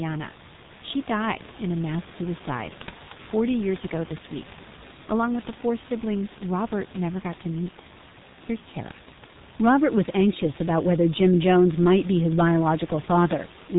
Guyana. She died in a mass suicide 40 years ago this week, along with the four siblings Robert never got to meet. Here's Tara. Robert was anxious about whether Jim Jones might be his biological father, and